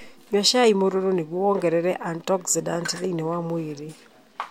Nyua cai mũruru nĩguo wongerere antioxidant thĩinĩ wa mwĩrĩ.